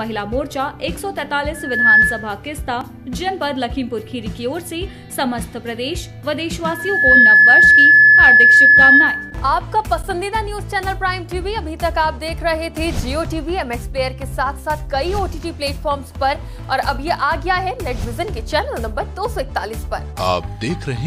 महिला मोर्चा 143 विधानसभा किस्ता जनपद लखीमपुर खीरी की ओर से समस्त प्रदेश व देशवासियों को नव वर्ष की हार्दिक शुभकामनाएं आपका पसंदीदा न्यूज चैनल प्राइम टीवी अभी तक आप देख रहे थे Jio TV M X player के साथ साथ कई ओ टी टी प्लेटफॉर्म आरोप और अब ये आ गया है नेटविजन के चैनल नंबर दो सौ इकतालीस आप देख रहे